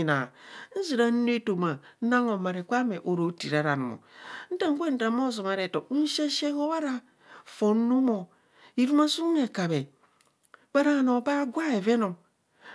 nyina nzira nu etoma naa homare kwa meero tira anum o. nka kuy ntaa mo someraton mshi ashi ehob aroi fon noom o. hurumasum hekpbhe, bhaaraa bhanoo baa gwa bheveen o.